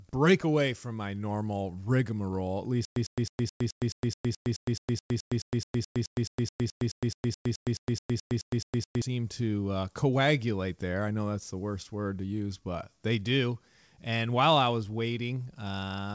break away from my normal rigmarole, at least seem to uh, coagulate there. I know that's the worst word to use, but they do. And while I was waiting uh,